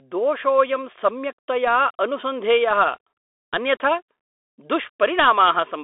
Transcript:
दोषोऽयं सम्यक्तया अनुसन्धेयः, अन्यथा दुष्परिणामाः